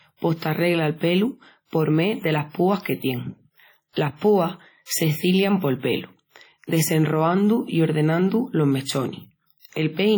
pos t'arregla el pelu por mé delas púas que tien. Las púas s'eslician pol pelu, desenroandu i ordenandu los mechonis. El